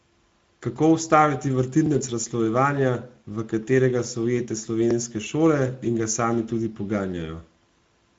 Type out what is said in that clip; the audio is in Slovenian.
Kako ustaviti vrtinec razslojevanja, v katerega so ujete slovenske šole in ga same tudi poganjajo?